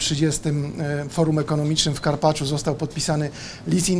30. E, forum Ekonomicznym w Karpaczu został podpisany list